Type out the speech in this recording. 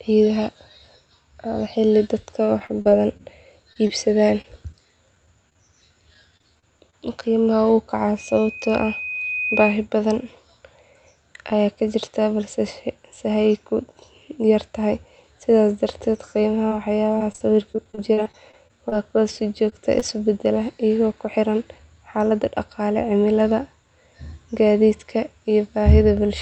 ciidaha ama xilli dadka wax badan iibsadaan qiimaha wuu kacaa sababtoo ah baahi badan ayaa jirta balse sahaydu yar tahay. Sidaas darteed qiimaha waxyaabaha sawirka ku jira waa kuwo si joogto ah isu bedbeddela iyagoo ku xiran xaalada dhaqaale, cimilada, gaadiidka iyo baahida bulshada.